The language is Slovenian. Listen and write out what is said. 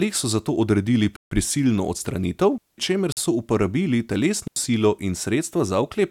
so zato odredili prisilno odstranitev, čemer so uporabili telesno silo in sredstva za